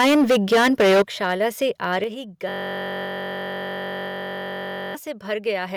विज्ञान प्रयोगशाला से आ रही गंध से भर गया